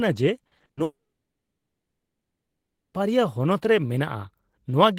ᱮᱱᱟ ᱡᱮ ᱱᱚᱶᱟ ᱵᱮᱯᱟᱨᱤᱭᱟᱹ ᱦᱚᱱᱚᱛ ᱨᱮ ᱢᱮᱱᱟᱜᱼᱟ ᱾ ᱱᱚᱶᱟ